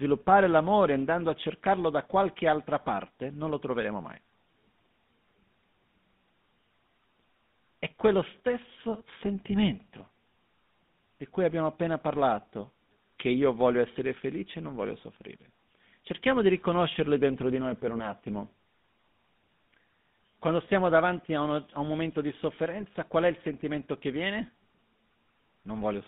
sviluppare l'amore andando a cercarlo da qualche altra parte, non lo troveremo mai. è quello stesso sentimento di cui abbiamo appena parlato, che io voglio essere felice e non voglio soffrire. Cerchiamo di riconoscerle dentro di noi per un attimo. Quando siamo davanti a, uno, a un momento di sofferenza, qual è il sentimento che viene? Non voglio